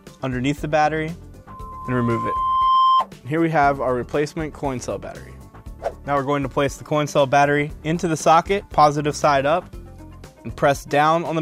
underneath the battery and remove it. here we have our replacement coin cell battery. Now we're going to place the coin cell battery into the socket, positive side up, and press down on the